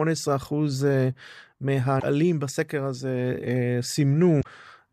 אחוז מהנשאלים בסקר הזה סימנו.